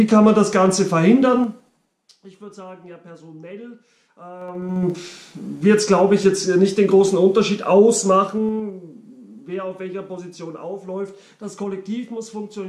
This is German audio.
kann man das Ganze verhindern? Ich würde sagen, ja, personell ähm, wird es, glaube ich, jetzt nicht den großen Unterschied ausmachen wer auf welcher Position aufläuft. Das Kollektiv muss funktionieren,